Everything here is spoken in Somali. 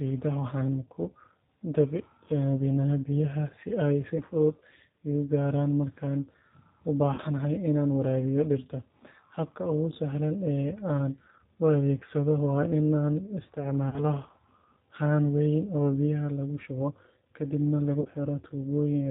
waxaan ku dabinaa biyaha si ay si fudud iigu gaaraan markaan u baahanahay inaan waraabiyo dhirta. Habka ugu sahlan ee aan u adeegsado waa in aan isticmaalo haan weyn oo biyaha lagu shubo kadibna lagu xiro tuubooyin yar